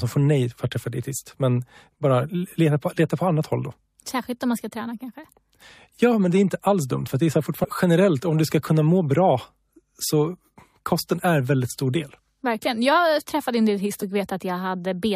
som får nej för att träffa en dietist, men bara leta på, leta på annat håll då. Särskilt om man ska träna kanske? Ja, men det är inte alls dumt för det är så fortfarande generellt, om du ska kunna må bra så kosten är väldigt stor del. Verkligen. Jag träffade en dietist fick veta att jag hade